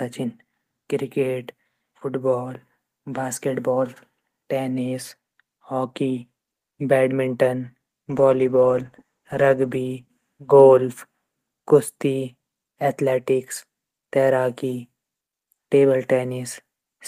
छीन cricket, football, basketball, tennis, hockey, badminton, volleyball, rugby, golf, कुश्ती, athletics, तेराकी, table tennis,